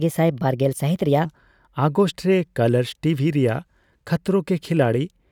ᱵᱟᱨᱜᱮᱥᱟᱭ ᱵᱟᱨᱜᱮᱞ ᱥᱟᱦᱤᱛ ᱨᱮᱭᱟᱜ ᱟᱜᱚᱥᱴ ᱨᱮ ᱠᱟᱞᱟᱨᱥ ᱴᱤᱵᱷᱤ ᱨᱮᱭᱟᱜ ᱠᱷᱟᱛᱨᱳ ᱠᱮ ᱠᱷᱤᱞᱟᱲᱤᱼ